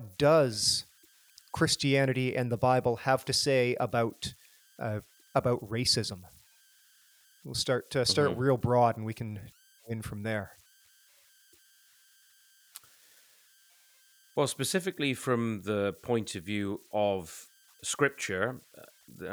does Christianity and the Bible have to say about uh, about racism. We'll start start mm-hmm. real broad, and we can win from there. Well, specifically from the point of view of Scripture uh,